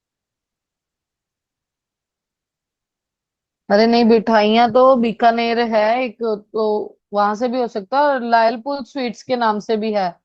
अरे नहीं मिठाइयाँ तो बीकानेर है एक तो वहां से भी हो सकता है और लायलपुर स्वीट्स के नाम से भी है